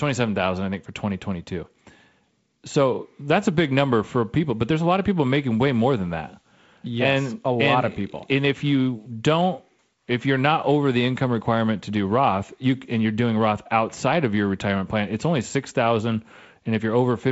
27,000 I think for 2022. So, that's a big number for people, but there's a lot of people making way more than that. Yes, and a lot and, of people. And if you don't, if you're not over the income requirement to do Roth, you and you're doing Roth outside of your retirement plan, it's only six thousand. And if you're over fifty,